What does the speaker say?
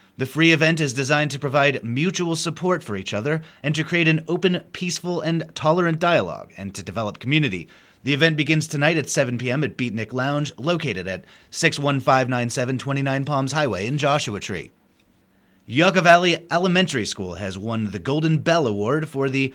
The free event is designed to provide mutual support for each other and to create an open, peaceful, and tolerant dialogue and to develop community. The event begins tonight at 7 p.m. at Beatnik Lounge, located at 61597 29 Palms Highway in Joshua Tree. Yucca Valley Elementary School has won the Golden Bell Award for the